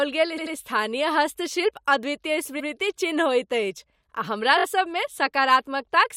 गेल स्थानीय हस्तशिल्प अद्वितीय स्मृति चिन्ह होइत अछि आ हमरा सभमे सकारात्मकताक